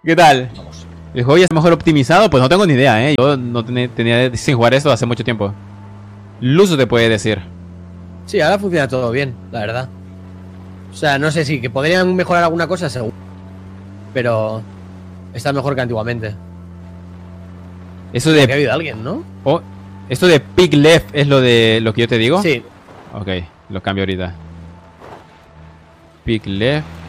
¿Qué tal? El juego ya está mejor optimizado, pues no tengo ni idea, ¿eh? Yo no tenía sin jugar esto hace mucho tiempo. Luso te puede decir. Sí, ahora funciona todo bien, la verdad. O sea, no sé si que podrían mejorar alguna cosa, seguro. Pero está mejor que antiguamente. Eso de. Que habido alguien, ¿no? Oh, ¿Esto de pick left es lo de lo que yo te digo? Sí. Ok, lo cambio ahorita. Pick left.